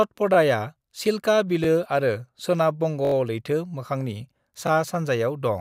सतपदाया चिल्का बिलो आरो सोनाब बंग लैथो मोखांनि सा-सानजायाव दं।